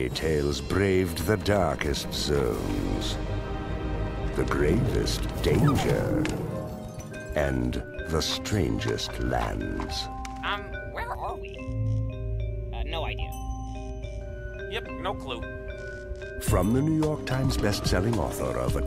tales braved the darkest zones, the gravest danger, and the strangest lands. Um, where are we? Uh, no idea. Yep, no clue. From the New York Times best-selling author of A